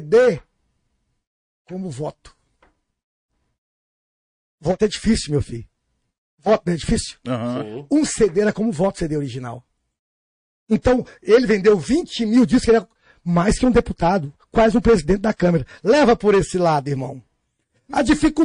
CD como voto. Voto é difícil, meu filho. Voto não é difícil? Uhum. Um CD era é como voto CD original. Então, ele vendeu 20 mil discos, ele era é mais que um deputado, quase um presidente da Câmara. Leva por esse lado, irmão. A dificuldade